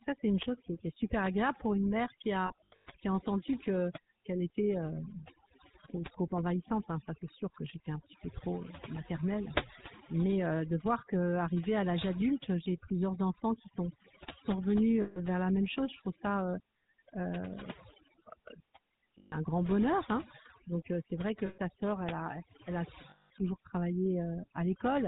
ça, c'est une chose qui est, super agréable pour une mère qui a qui a entendu qu'elle était trop trop envahissante. Hein. Ça, c'est sûr que j'étais un petit peu trop euh, maternelle, mais euh, de voir que arrivé à l'âge adulte, j'ai plusieurs enfants qui sont qui sont revenus vers la même chose. Je trouve ça euh, c'est un grand bonheur. Hein. Donc euh, c'est vrai que ta sœur, elle a, elle a toujours travaillé euh, à l'école